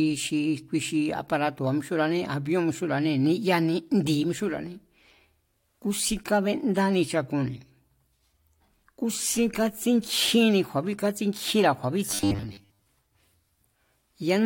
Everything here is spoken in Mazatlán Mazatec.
xi, aparato̱ba̱ mixúnra̱ane, avíón mixúnra̱anée̱, ni'ya ni̱ndi̱ mixúnra̱anee̱, kúsín kábéndáni chakunne̱, kísín kátsíkjíni kju̱a̱bítsj, kátsíkjínra̱ kju̱a̱bítsjienra̱, yánú